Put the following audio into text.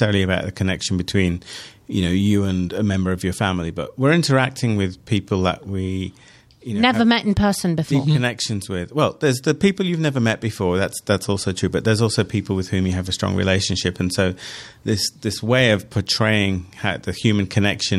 necessarily about the connection between, you know, you and a member of your family, but we're interacting with people that we. You know, never met in person before. Connections with well, there's the people you've never met before. That's that's also true. But there's also people with whom you have a strong relationship, and so this this way of portraying the human connection